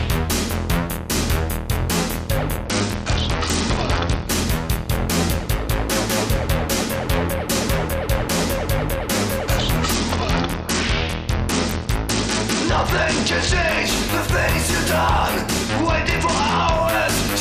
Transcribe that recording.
Nothing can change the things you've done Waiting for hours